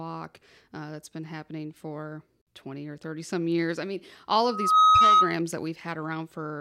Walk uh, that's been happening for 20 or 30 some years. I mean, all of these programs that we've had around for,